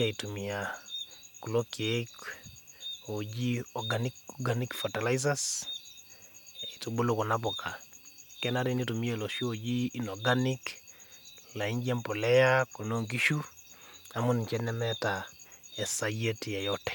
aitumia kulo keek oji organic fertilizers eitubulu kuna poka, kenare neitumia loshi ojii inorganic laijo empolea kunaonkishu amu ninche nemeeta esayiet yoyote